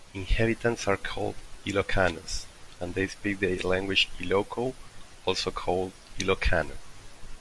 Inhabitants are called "Ilocanos" and they speak the language Iloko, also called "Ilocano".